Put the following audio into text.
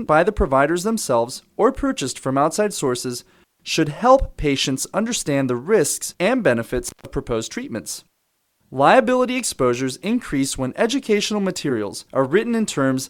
by the providers themselves or purchased from outside sources, should help patients understand the risks and benefits of proposed treatments. Liability exposures increase when educational materials are written in terms